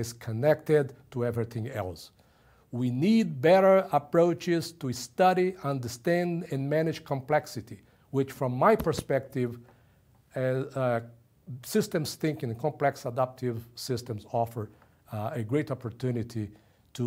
is connected to everything else. We need better approaches to study, understand, and manage complexity, which, from my perspective, uh, uh, systems thinking and complex adaptive systems offer uh, a great opportunity